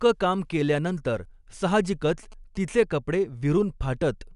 काम केल्यानंतर साहजिकच तिचे कपडे विरुन फाटत.